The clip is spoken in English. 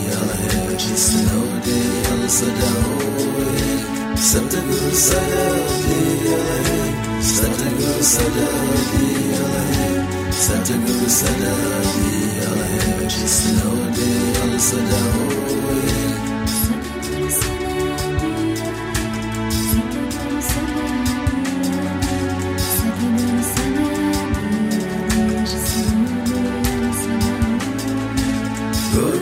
alahe Sinode al sadahoe Sadaguru sadadi alahe Sadaguru sadadi alahe Sadaguru sadadi slow dance down.